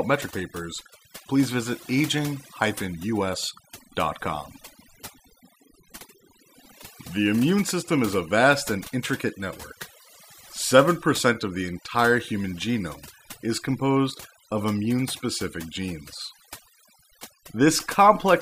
altmetric papers, please visit aging-us.com. The immune system is a vast and intricate network. 7% of the entire human genome is composed of immune specific genes. This complex